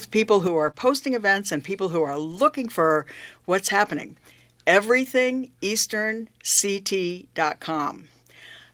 people who are posting events and people who are looking for what's happening, everythingeasternct.com, and